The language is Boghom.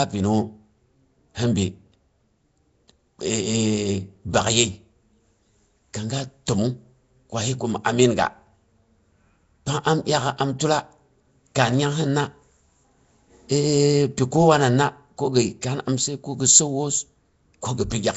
pinungngu hi ɓi bakyəi kang ga təmong ko he ko mi aminginga, pang am dyaak'a am tula, kass nyangsɨna, pi kowanana gi kaan amsai ko gi səuwoos pi kowananna kogi kaan amsai ko gi sən woos, ko gi bi gyak